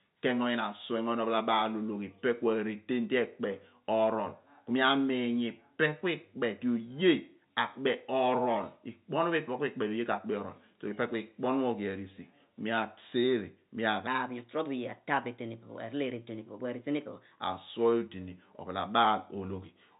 k'engo ina suo r'ophalabaal ologhi. Ipe ku areten di ekpe orol ku mi amiin mo ipe ku ikpe di oye ka tol. mi aseere r'akaaph mo torobo oye aarele eten pho epe loor esi di asuo